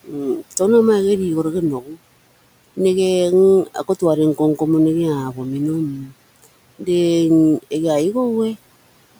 tono ama ege rigoroge nosu, nege mm ako tuare nkonkomo apamino ree mm ege aigou